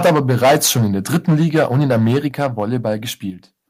aber bereits schon in der dritten Liga und in Amerika Volleyball gespielt.